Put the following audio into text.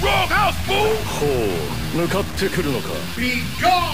wrong house, fool! Be gone,